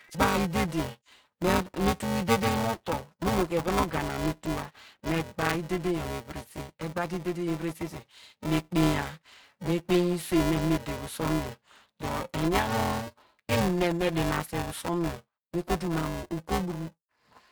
idedein, me tuw idedein mu utor momo ka evon ogana me tuwa, me gba idedein yor me virese, egba te idedein yor evire sete me kpeinya, me kpeiny isen nu eva me der usom yor dor eyan nu inum nu eva me dianese usom yor me kotu mam mu ukoburu,